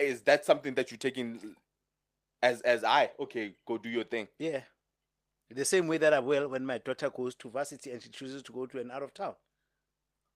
Is that something that you're taking as as I okay, go do your thing? Yeah. The same way that I will when my daughter goes to varsity and she chooses to go to an out of town.